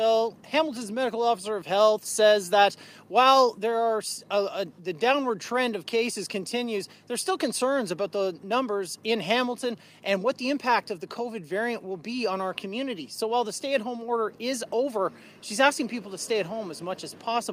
Phil. Hamilton's medical officer of health says that while there are a, a, the downward trend of cases continues, there's still concerns about the numbers in Hamilton and what the impact of the COVID variant will be on our community. So while the stay-at-home order is over, she's asking people to stay at home as much as possible.